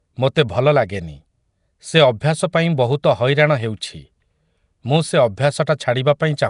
ମୋତେ ଭଲ ଲାଗେନି । ସେ ଅଭ୍ୟାସପାଇଁ ବହୁତ ହଇରାଣ ହେଉଛି । ମୁଁ ସେ ଅଭ୍ୟାସଟା ଛାଡ଼ିବା ପାଇଁ